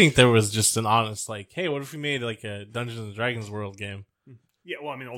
think there was just an honest, like, hey, what if we made like a Dungeons and Dragons world game? Mm. Yeah, well, I mean,